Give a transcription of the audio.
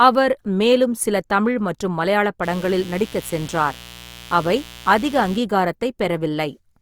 அவர் மேலும் சில தமிழ் மற்றும் மலையாள படங்களில் நடிக்கச் சென்றார், அவை அதிக அங்கீகாரத்தைப் பெறவில்லை.